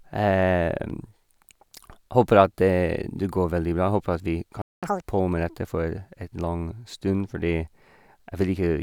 Håper at det det går veldig bra, håper vi at vi kan holde på med dette for et lang stund, fordi jeg vil ikke